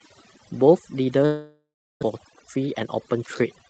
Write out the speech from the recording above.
both leaders for free and open trade